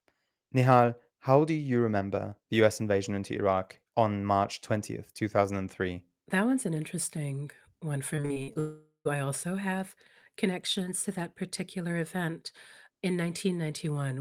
Nehal, how do you remember the US invasion into Iraq on March 20th, 2003? That one's an interesting one for me. I also have connections to that particular event. In 1991,